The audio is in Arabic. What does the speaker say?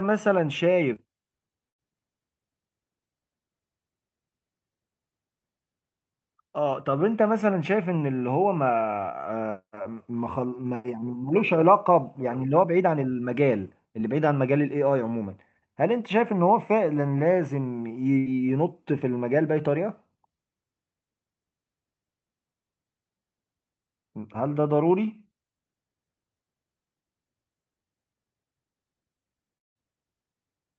مثلا شايف اه طب انت مثلا شايف ان اللي هو ما آه، ما, خل... ما يعني ملوش علاقه ب- يعني اللي هو بعيد عن المجال اللي بعيد عن مجال الاي اي عموما هل انت شايف ان هو فعلا لازم ي- ينط في المجال باي طريقه هل ده ضروري